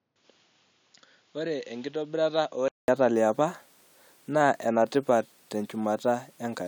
Ore enkitobirata oreyiata liapa naa enatipat tenchumata enkare.